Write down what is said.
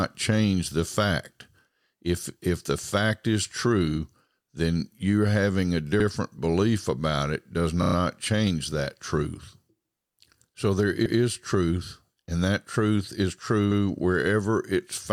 change the fact. If if the fact is true, then you having a different belief about it does not change that truth. So there is truth, and that truth is true wherever it's